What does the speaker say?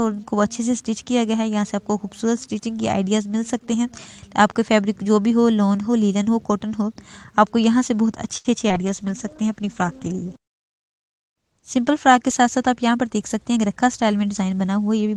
और उनको अच्छे से स्टिच किया गया है यहाँ से आपको खूबसूरत स्टिचिंग के आइडियाज़ मिल सकते हैं आपके फैब्रिक जो भी हो लॉन हो लीलन हो कॉटन हो आपको यहाँ से बहुत अच्छे अच्छे आइडियाज़ मिल सकते हैं अपनी फ्राक के लिए सिंपल फ्राक के साथ साथ आप यहाँ पर देख सकते हैं रखा स्टाइल में डिज़ाइन बना हुआ ये भी